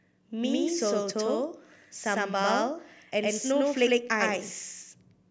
Mee Soto sambal and snowflake ice